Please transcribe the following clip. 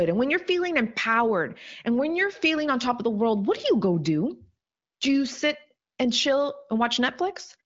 and when you're feeling empowered and when you're feeling on top of the world, what do you go do? Do you sit and chill and watch Netflix?